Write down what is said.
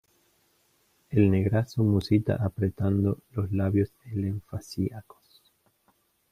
el negrazo musita apretando los labios elefancíacos: